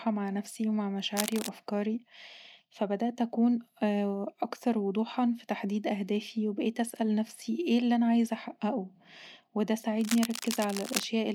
مع نفسي ومع مشاعري وأفكاري، فبدأت أكون أكثر وضوحًا في تحديد أهدافي. وبقيت أسأل نفسي إيه اللي أنا عايز أحققه؟ وده ساعدني أركز على الأشياء